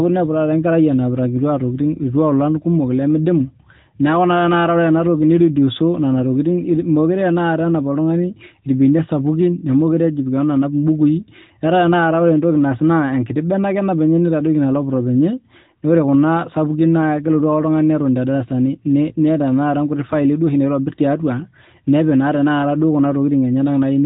inepu nai enkerai enamita irkutia tokitin torbenia irkituaolan kumol limidimu n aaku ore enatoki niroduso nona tokitin mekute tanakata enapa oltungani nona irbenia sapukin nemelute ejip ana anap mbukui etaa tanakata ore entoki naas na enkiti bene ake enap enye nitadoki ina laptop enye ore kuna sapukin kelotu ake oltungani neton tedarasa teneeta duo nluti faili naitobir tiatua nepik naaduo tanakata nona tokitin enyenak nayieu